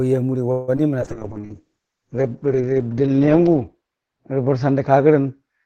ya murii yani mənatang a bʊniyʊ rə bərirə dəlni yangʊ rə bərsandə